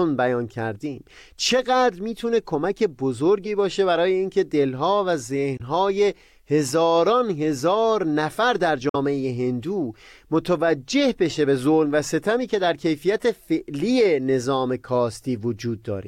بیان کردیم چقدر میتونه کمک بزرگی باشه برای اینکه دلها و ذهنهای هزاران هزار نفر در جامعه هندو متوجه بشه به ظلم و ستمی که در کیفیت فعلی نظام کاستی وجود داری